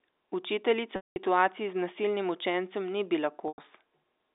Učiteljica situaciji z nasilnim učencem ni bila kos.